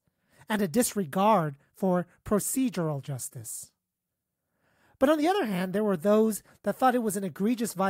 and a disregard for procedural justice. But on the other hand, there were those that thought it was an egregious